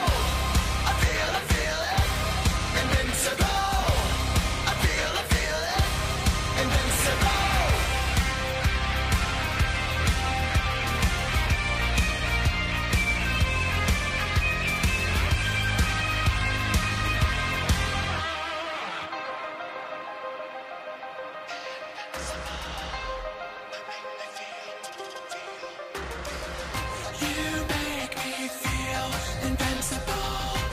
you